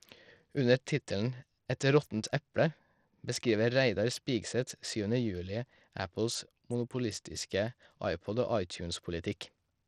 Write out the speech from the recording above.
Under tittelen "Et råttent eple" beskriver Reidar Spigseth 7. juli Apples monopolistiske iPod- og iTunes-politikk.